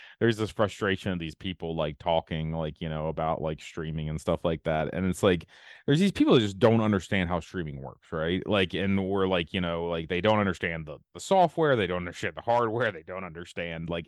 there's this frustration of these people like talking, like, you know, about like streaming and stuff like that. And it's like there's these people that just don't understand how streaming works, right? Like, and we're like, you know, like they don't understand the, the software, they don't understand the hardware, they don't understand like